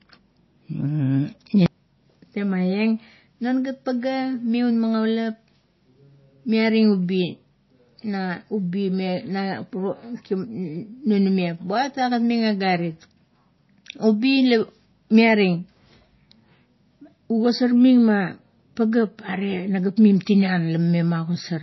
temaieng non gat pagea viun magaulap miaring ubi, na ubi me ninimiap, buat agat ming agarit. Ubi la miaring, ugosar ming ma pageap are, nagap mim tinan, la mime magosar,